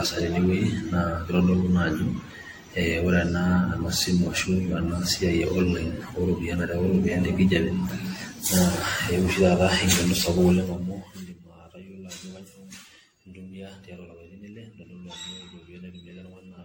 aendelea tene naa keitodolu ajo ee ore ena siai esimu arashu eonlain nairriwari iropiyiani to loing'ang'e naa eewuo oshi taata eng'eno SAPUK oleng' amu eedim atayiolo ajo kanyio entumia tiatua ilapaitin Ile keitodolu ajo ore iropiyiani naitumia ele Tung'ani naa